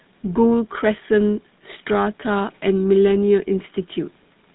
Gul Crescent Strata and Millennia Institute